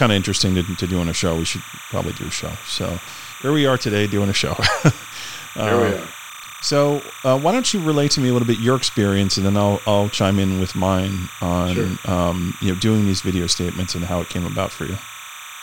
kind of interesting to, to do on a show. We should probably do a show. So here we are today doing a show. there um, we are. So uh, why don't you relate to me a little bit your experience, and then I'll I'll chime in with mine on sure. um, you know doing these video statements and how it came about for you.